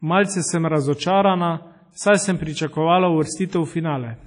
Malce sem razočarana, saj sem pričakovala uvrstitev v finale.